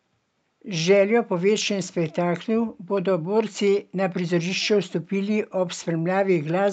Z željo po večjem spektaklu, bodo borci na prizorišče vstopili ob spremljavi glasbe